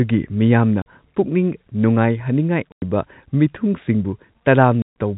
ꯑꯗꯨꯒꯤ ꯃꯤꯌꯥꯝꯅ ꯄꯨꯛꯅꯤꯡ ꯅꯨꯡꯉꯥꯏꯍꯟꯅꯤꯡꯉꯥꯏ ꯑꯣꯏꯕ ꯃꯤꯊꯨꯡꯁꯤꯡꯕꯨ ꯇꯔꯥꯝꯅ ꯇꯧꯕ